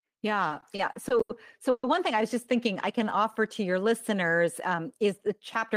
yeah yeah so so one thing i was just thinking i can offer to your listeners um, is the chapter